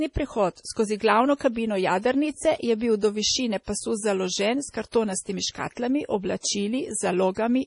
prehod skozi glavno kabino jadrnice je bil do višine pasu založen s kartonastimi škatlami, oblačili, zalogami